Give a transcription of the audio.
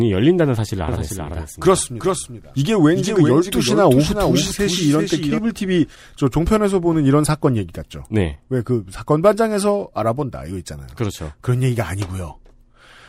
열린다는 사실을 알아냈습니다. 그렇습니다. 이게 왠지 그 12시나 오후 2시, 3시 이런 때 케이블 TV 저 종편에서 보는 이런 사건 얘기 같죠. 네. 왜 그 사건 반장에서 알아본다 이거 있잖아요. 그렇죠. 그런 얘기가 아니고요.